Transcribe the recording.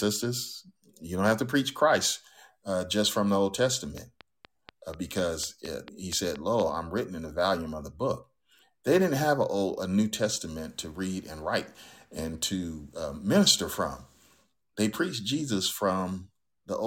sisters. You don't have to preach Christ uh, just from the Old Testament uh, because it, uh, he said, Lo, I'm written in the volume of the book. They didn't have a, a New Testament to read and write and to uh, minister from. They preached Jesus from the